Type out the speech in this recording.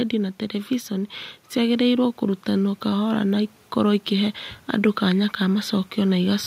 rendio na Terebiceni ciragĩrĩirwo kũrũtanwo kahora na ikorwo ikĩhe andũ kanya ka macokio na